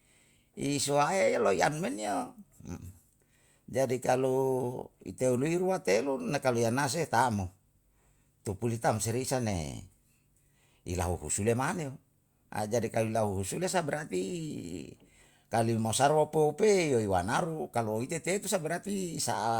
i suaelo yan menyo jadi kalu ite hui rua telu na kalianase taamo, tupuli tam se risa ne, ilau husule maneo, jadi kalu lau husule sa berarti kalion masaru opo pe ye yuanaru, kalo o ite te sa berarti sa'a